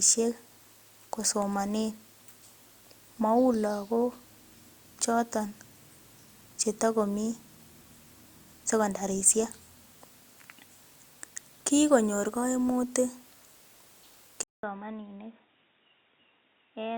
kosomanen mouu logok choton chetokomii sekondarisiek kikonyor koimutik kipsomaninik en